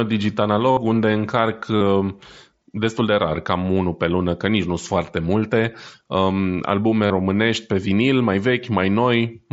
digital analog, unde încarc uh, destul de rar, cam unul pe lună, că nici nu sunt foarte multe, um, albume românești pe vinil, mai vechi, mai noi,